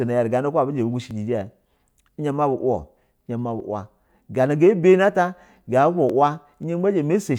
hin iyari gana na ku abu gushi ji inji izha ma bu hla, izha ma bu hla, aka nag a bani ata gabu hla izha ma sashi